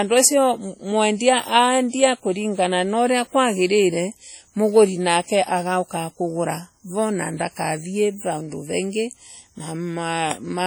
mbia iria siagirire muguri agaukaga kugura so na ndakathii vandu vengi na